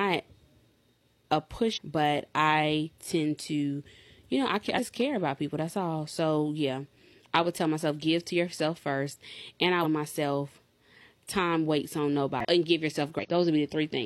not a pushover, but I tend to you know, I, just care about people. That's all. So, yeah, I would tell myself, give to yourself first. And I myself, time waits on nobody. And give yourself Those would be the three things.